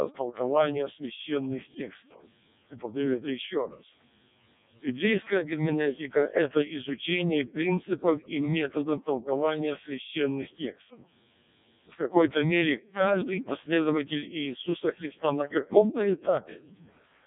толкования священных текстов. Я повторю это еще раз. Библейская герменевтика – это изучение принципов и методов толкования священных текстов. В какой-то мере каждый последователь Иисуса Христа на каком-то этапе